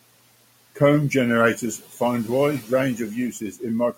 Comb generators find wide range of uses in